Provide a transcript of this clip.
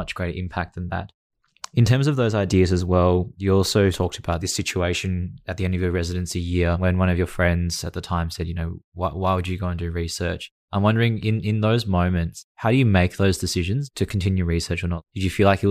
much greater impact than that. In terms of those ideas as well, you also talked about this situation at the end of your residency year when one of your friends at the time said, you know, why, why would you go and do research? I'm wondering in, in those moments, how do you make those decisions to continue research or not? Did you feel like it